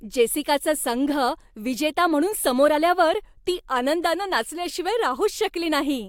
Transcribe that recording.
जेसिकाचा संघ विजेता म्हणून समोर आल्यावर ती आनंदानं नाचल्याशिवाय राहूच शकली नाही.